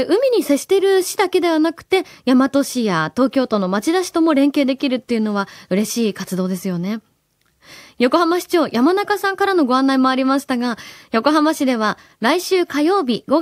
海に接している市だけではなくて大和市や東京都の町田市とも連携できるっていうのは嬉しい活動ですよね。横浜市長山中さんからのご案内もありましたが横浜市では来週火曜日5